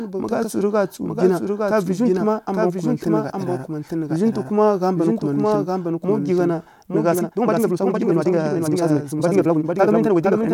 kanǝ bautan kasa, magha tsǝw rǝ gha tsǝw gwi na kai vǝzhiw ntu ma a mban kumanǝ thlǝnǝ nǝ gha ɗa rara, vǝzhi ntu ma gha mban kumanǝ thlǝnǝw, ma ggyi gha na nǝ gha sǝghǝ don wa mbwa dinga vǝlu swa ghun nggyi nggyi hwi nai nuwa dinga zǝmǝ swa zǝmǝ ri, nǝ mbwa dinga vǝla gunǝ ka ga ninta na wa dinga hanairǝ